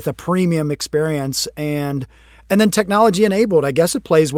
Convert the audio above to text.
a premium experience, and and then technology enabled. I guess it plays